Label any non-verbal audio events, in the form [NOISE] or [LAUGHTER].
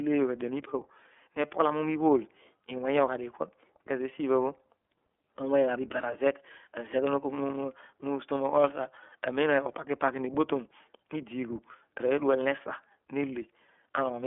weleghor eri diam ita bho hepogeol arouum ighool i weyoghado kua, kezobno esilhasho howeryogha oibara begh, ezesh blo no kookua rag [UNINTELLIGIBLE] aroen oparkipako weboton idiigh "anopy odual mesa hele [UNINTELLIGIBLE] nopoghol